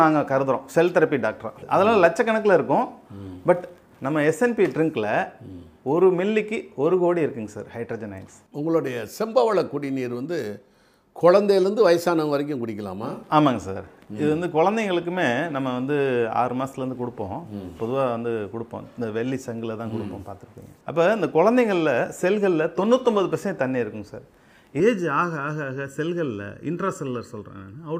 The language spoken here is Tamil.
நாங்கள் கருதுகிறோம் செல் தெரப்பி டாக்டர் அதெல்லாம் லட்சக்கணக்கில் இருக்கும் பட் நம்ம எஸ்என்பி ட்ரிங்கில் ஒரு மில்லிக்கு ஒரு கோடி இருக்குங்க சார் ஹைட்ரஜன் அயன்ஸ் உங்களுடைய செம்பவள குடிநீர் வந்து குழந்தையிலேருந்து வயசானவங்க வரைக்கும் குடிக்கலாமா ஆமாங்க சார் இது வந்து குழந்தைங்களுக்குமே நம்ம வந்து ஆறு மாதத்துலேருந்து கொடுப்போம் பொதுவாக வந்து கொடுப்போம் இந்த வெள்ளி சங்கில் தான் கொடுப்போம் பார்த்துருக்கீங்க அப்போ இந்த குழந்தைங்களில் செல்களில் தொண்ணூத்தொம்பது பர்சன்ட் தண்ணி இருக்குங்க சார் ஏஜ் ஆக ஆக ஆக செல்களில் இன்ட்ரா செல்லர் சொல்கிறேன் நான்